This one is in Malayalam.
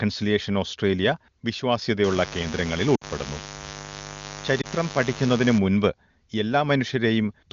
റെക്കൺസിലിയേഷൻ ഓസ്ട്രേലിയ വിശ്വാസ്യതയുള്ള കേന്ദ്രങ്ങളിൽ ഉൾപ്പെടുന്നു ചരിത്രം പഠിക്കുന്നതിന് മുൻപ് എല്ലാ മനുഷ്യരെയും